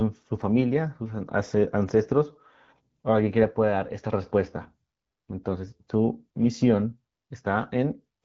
su familia, sus an- ace- ancestros o alguien que le pueda dar esta respuesta. Entonces, su misión está en